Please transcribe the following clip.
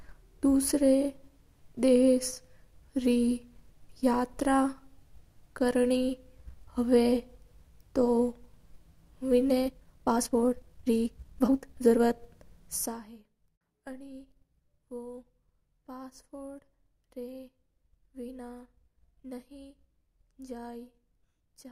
दस से दूआरा दस आ जा सका हा। अना मान आप रा आइडी कार्ड वास्ते बे काम लिया करा